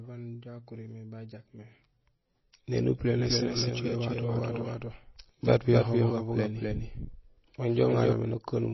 babu, baan inja akuryo mé bajaak mé, néni upuléén ésénool acoho éwato wato, bat piyo ho bugapuléni. Wan injo uŋanlo mé nukanul